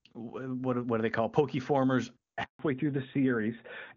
what what do they call pokeformers halfway through the series